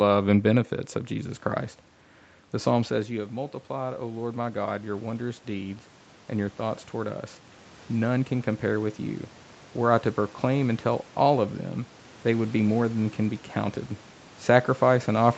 love and benefits of Jesus Christ. The psalm says, You have multiplied, O Lord my God, your wondrous deeds and your thoughts toward us. None can compare with you. Were I to proclaim and tell all of them, they would be more than can be counted. Sacrifice and offering